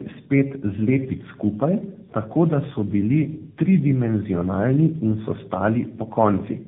spet zlepit skupaj, tako da so bili tridimenzionalni in so stali pokonci.